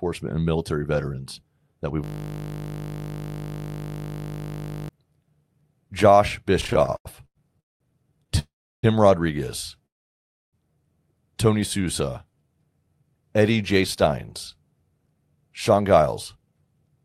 enforcement and military veterans that we've Josh Bischoff, Tim Rodriguez, Tony Sousa, Eddie J. Steins, Sean Giles,